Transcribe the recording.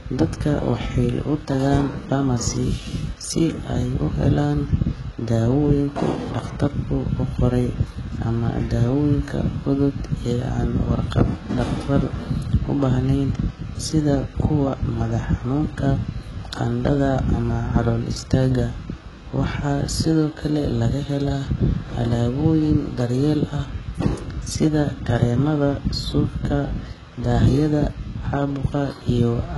Dadka waxay u tagaan pharmacy si ay u helaan dawooyinka dhakhtarku u qoray ama dawooyinka fudud ee aan warqad dhakhtar u baahnayn sida kuwa madax xanuunka, qandhada, ama calool istaagga. Waxaa sidoo kale laga helaa alaabooyin daryeel ah sida kareemada, suufka, daahyada caabuqa iyo